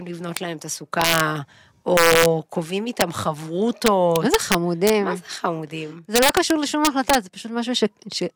לבנות להם את הסוכה. או קובעים איתם חברותות. איזה חמודים. מה זה חמודים? זה לא קשור לשום החלטה, זה פשוט משהו ש, ש,